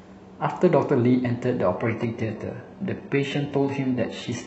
after Doctor Lee entered the operating theatre the patient told him that she